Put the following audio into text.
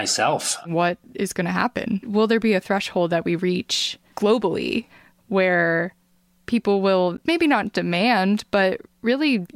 myself. What is going to happen? Will there be a threshold that we reach globally where people will maybe not demand, but really